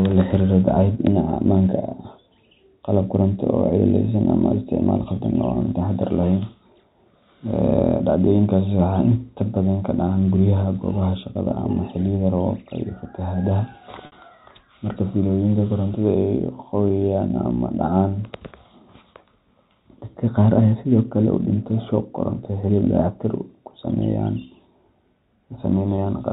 la xiriira dayacaad dhinaca ammaanka ah, qalab koronto oo cilladaysan, ama isticmaal khaldan oo aan taxaddar lahayn. Dhacdooyinkaas waxay inta badan ka dhacaan guryaha, goobaha shaqada, ama xilliyada roobabka iyo fatahaadaha marka fiilooyinka korontada ay qoyaan ama dhacaan. Dadka qaar ayaa sidoo kale u dhinta shoog koronto xilli ay dayactir ku sameynayaan